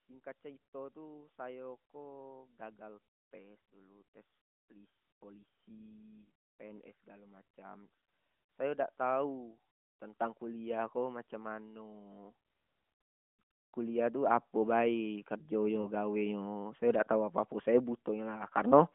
singkat cerito tu ayo ko gagal tes dulu, tes polisi, pns segalo amcam, sayo dak tau tentang kuliah ko macam mano, kuliah tu apo be, kerjo nyo, segalo amcam, kareno